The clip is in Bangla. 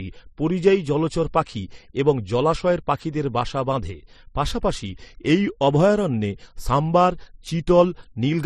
পরিযায়ী জলচর পাখি এবং জলাশয়ের পাখিদের বাসা বাঁধে। পাশাপাশি, এই অভয়ারণ্যে সাম্বার, চিতল, নীলগাই